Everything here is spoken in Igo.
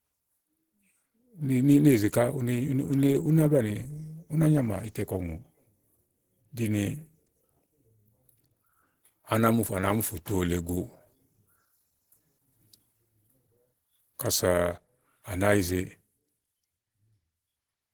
néèyize ká nà, úná banìi, ú ná nyàmà ítɛ kɔùŋòò. kínì à nà mu ùfù, à nà mu ùfù tòo le goò kása à nàáa yizee.